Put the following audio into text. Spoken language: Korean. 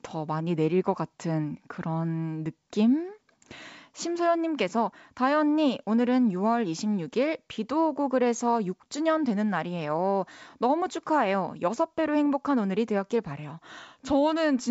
더 많이 내릴 것 같은 그런 느낌? 심소연님께서 다혜 언니 오늘은 6월 26일 비도 오고 그래서 6주년 되는 날이에요. 너무 축하해요. 6배로 행복한 오늘이 되었길 바래요. 저는